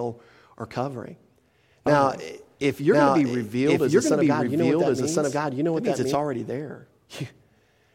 or covering. Now, if you're going to be revealed as a son of God, you know what that means? That means it's already there.